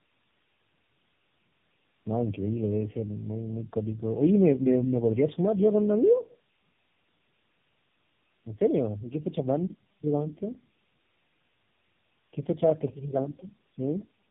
No, increíble, debe ser muy, muy cuático. Oye, ¿me, me, me podría sumar yo con un amigo? ¿En serio? ¿Y qué fechas van específicamente? ¿Qué fecha específicamente? Sí.